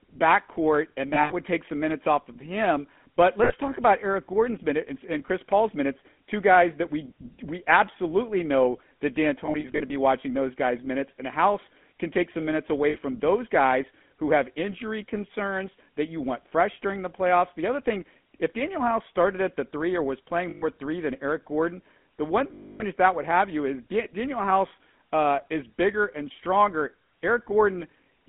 backcourt, and that would take some minutes off of him. But let's talk about Eric Gordon's minutes and Chris Paul's minutes, two guys that we we absolutely know that D'Antoni is going to be watching those guys' minutes, and House can take some minutes away from those guys who have injury concerns that you want fresh during the playoffs. The other thing, if Danuel House started at the three or was playing more three than Eric Gordon, the one advantage that would have you is D- Danuel House uh, is bigger and stronger. Eric Gordon –